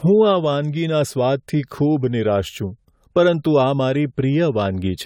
હું આ વાનગીના સ્વાદથી ખૂબ નિરાશ છું પરંતુ આ મારી પ્રિય વાનગી છે.